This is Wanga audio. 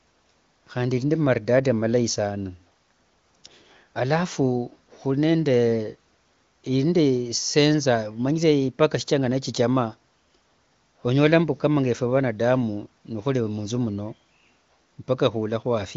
handi iri namaridadi malayi saaana. Alafu huri nende, iri nde sensor, omanyire ipaka shichiranga nechijama. Onyola mbu kama efwe vanadamu nihuri munzu muno, mpaka huula huwafye